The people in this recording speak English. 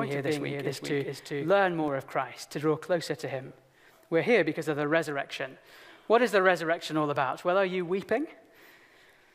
point of being here this week is to learn more of Christ, to draw closer to him. We're here because of the resurrection. What is the resurrection all about? Well, are you weeping?